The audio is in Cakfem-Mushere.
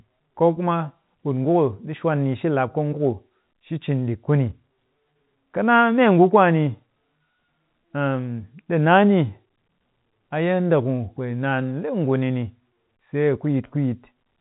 ko kuma ngurum ku ɗi shwan yi shi lap, koo nguku shi cin ɗik kuni. Ka naa meengu kwaani, ɗi naa ni a yanda kwee naan le nguni ni see ku yit ku yit.